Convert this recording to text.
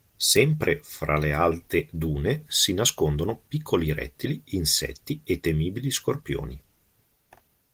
Sempre fra le alte dune si nascondono piccoli rettili, insetti e temibili scorpioni.